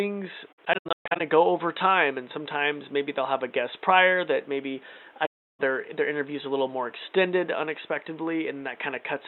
things, I don't know, kind of go over time. And sometimes maybe they'll have a guest prior that maybe, I their their interview's a little more extended unexpectedly, and that kind of cuts